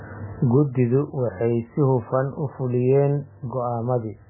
Guddidu waxay si hufan u fuliyeen go'aamadii.